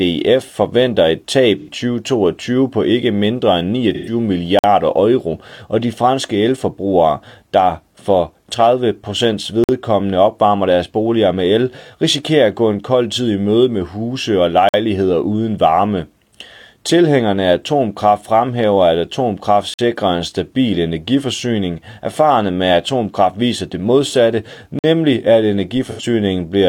EDF forventer et tab 2022 på ikke mindre end 29 milliarder euro, og de franske elforbrugere, der for 30% vedkommende opvarmer deres boliger med el, risikerer at gå en kold tid i møde med huse og lejligheder uden varme. Tilhængerne af atomkraft fremhæver, at atomkraft sikrer en stabil energiforsyning. Erfarne med atomkraft viser det modsatte, nemlig at energiforsyningen bliver